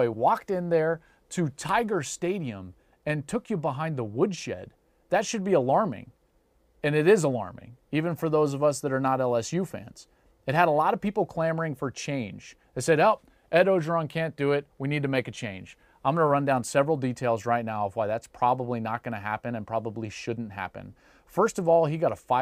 walked in there to Tiger Stadium and took you behind the woodshed. That should be alarming. And it is alarming, even for those of us that are not LSU fans. It had a lot of people clamoring for change. They said, oh, Ed Orgeron can't do it. We need to make a change. I'm going to run down several details right now of why that's probably not going to happen and probably shouldn't happen. First of all, he got a five